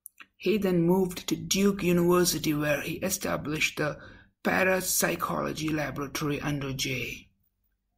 He then moved to Duke University, where he established the Parapsychology Laboratory under J.